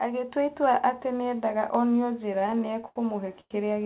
Agĩtua itua atĩ nĩendaga onio njĩra niekũmũhe kĩrĩa